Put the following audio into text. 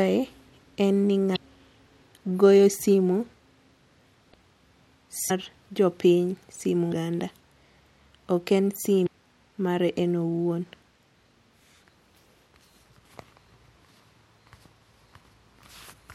kae en ni goyo simu mar jopiny, simu oganda. Ok en simbe, mare en owuon.